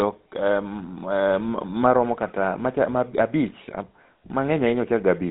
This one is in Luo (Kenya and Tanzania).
abich, mang'eny ahinya ochak gi abich.